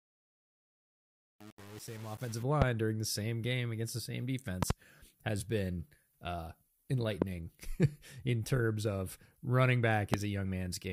you know getting touches behind the very same offensive line during the same game against the same defense, has been uh, enlightening in terms of running back is a young man's